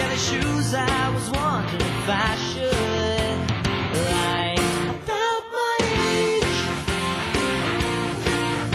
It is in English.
jelly shoes. I was wondering if I should. Like about my age.